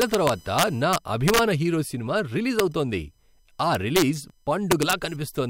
తర్వాత నా అభిమాన హీరో సినిమా రిలీజ్ అవుతోంది, ఆ రిలీజ్ పండుగలా కనిపిస్తోంది.